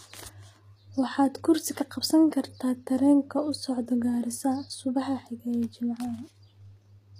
waxaad kursi ku qabsan kartaa tareenka u socda garissa subaxa xiga ee jimcaha